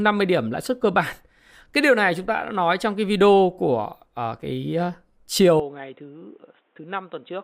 50 điểm lãi suất cơ bản. Cái điều này chúng ta đã nói trong cái video của uh, cái chiều ngày thứ thứ năm tuần trước.